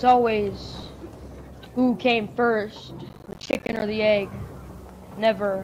always who came first, the chicken or the egg. Never